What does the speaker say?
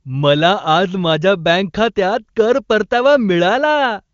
मला आज माझ्या बँक खात्यात कर परतावा मिळाला.